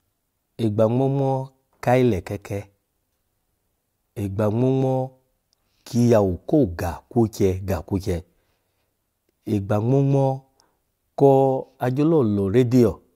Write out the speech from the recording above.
Egbo ngmo-ngmo ka ayi lekeke, egba ngmo-ngmo ki iyawu koga kwukye-ga kwukye, egba ngmo-ngmo ko, agyelo lo oradiyo,